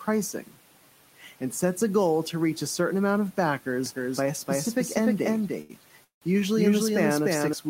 pricing and sets a goal to reach a certain amount of backers by a specific end date, usually in the span of six